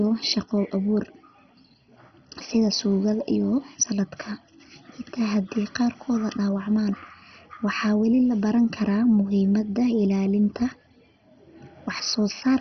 shaqa abur sida sugada iyo saladka hata hadey qarkood dawacmaan waxa weeli labaran kara muhimada ilalinta wax sosarka